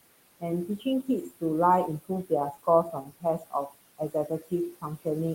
and teaching kids to lie improve their scores on tests of executive functioning and